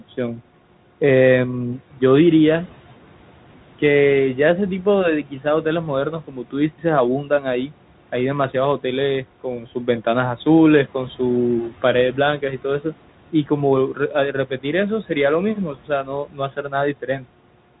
opción. Em, yo diría que ya ese tipo de quizá hoteles modernos, como tú dices, abundan ahí. Hay demasiados hoteles con sus ventanas azules, con sus paredes blancas y todo eso. Y como re- a- repetir eso sería lo mismo, o sea, no, no hacer nada diferente.